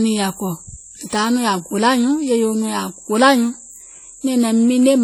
niìŋ yaȧ kɔ̀, dèdauŋ nɔɔ̀ŋ yaȧ golȧ nyuuŋ yèyeuŋ nɔɔ̀ŋ yaȧ golà nyuuŋ, nɛ̀ɛŋ naim miinè